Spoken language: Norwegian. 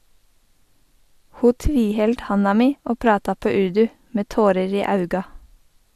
Ho tviheldt handa mi og prata på urdu, med tårer i auga.